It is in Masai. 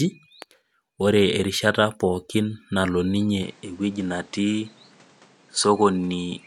ore ereshita pookin nalo ninye ewueji netii sokoni pookin